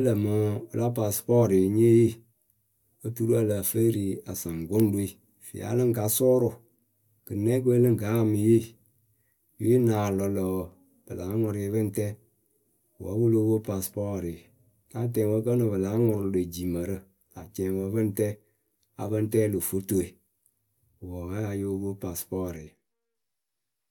lǝmɨ wɨla pasɨpɔɔrɩɩ nyée yee oturu ǝ lǝh fɨ e re a saŋ gʊŋɖɨ we fɛɛwe a lɨ ŋ ka sʊʊrʊ, kɨnɨnɛkǝ we lɨ ŋ ka yaa mɨ yee Yɨwe ŋ nah lɔ lǝ̈ wɔ, pɨ láa ŋʊrʊɩ pɨ ŋ tɛɛ Wǝ́ pɨ lóo pwo pasɨpɔɔrɨɩ na tɛŋ wɨ ǝkǝnɨŋ pɨ láa ŋʊrʊ le jimǝrǝ, lä cɛŋwǝ pɨ ŋ tɛ A pɨ ŋ tɛ lö fotoe, ŋ wɨ wǝ́ ya yóo pwo pasɨpɔɔrɨɩ.